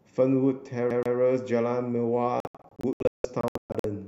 Fernwood Terrace Jalan Mawar Woodlands Town Garden